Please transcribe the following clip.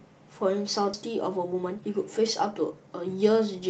for insulting modesty of a woman he could face up to a year's